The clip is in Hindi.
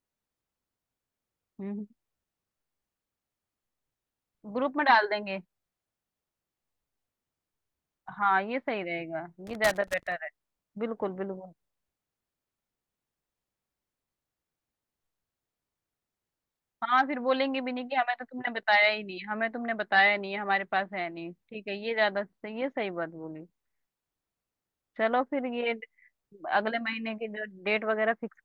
हम्म हम्म। ग्रुप में डाल देंगे हाँ ये सही रहेगा ये ज्यादा बेटर है बिल्कुल बिल्कुल हाँ फिर बोलेंगे भी नहीं कि हमें तो तुमने बताया ही नहीं हमें तुमने बताया नहीं हमारे पास है नहीं ठीक है ये ज्यादा सही ये सही बात बोली चलो फिर ये अगले महीने की जो डेट वगैरह फिक्स